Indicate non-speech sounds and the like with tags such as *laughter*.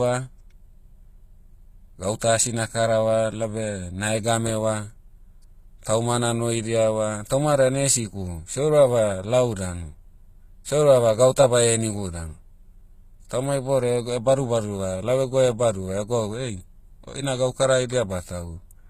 gauta asi nakarava laube na'hegameva. Tauma na'noidiava tauma dan ehesiku, seh urava lau danu. Seh urava gauta bae henigu danu. Tauma iboudiai egoh- *hesitation* badubaduva lau eguai *hesitation* baduva *hesitation* gwauva ei, oina gaukara haidia ba'tahu.